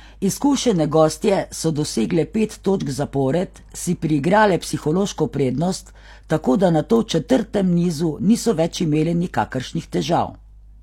Izkušene gostje so dosegle pet točk zapored, si priigrale psihološko prednost, tako da nato v četrtem nizu niso več imele nikakršnih težav.